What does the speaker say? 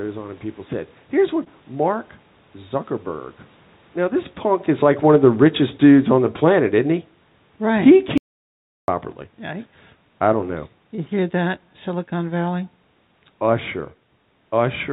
goes on in people's heads. Here's one: Mark Zuckerberg. Now this punk is like one of the richest dudes on the planet, isn't he? Right. He can't properly. Yikes. I don't know. You hear that, Silicon Valley? Usher. Usher